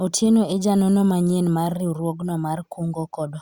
Otieno e janono manyien mar riwruogno mar kungo kod